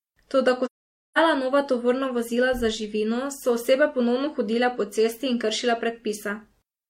Toda ko prihajala nova tovorna vozila z živino, so osebe ponovno hodile po cesti in kršile predpise.